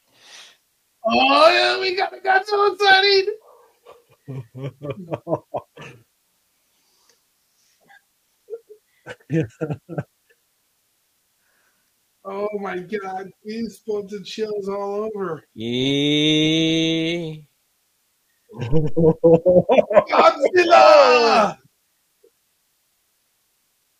Oh yeah, we got got so excited. oh my god, goosebumps and chills all over. Yeah. Godzilla!